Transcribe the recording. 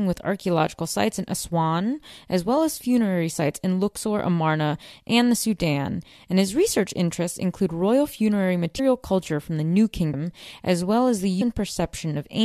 with archaeological sites in Aswan, as well as funerary sites in Luxor, Amarna, and the Sudan, and his research interests include royal funerary material culture from the New Kingdom, as well as the use and perception of